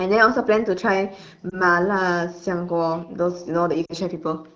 and then also planning to try 麻辣香锅:ma la xiang guo those you know that you share with people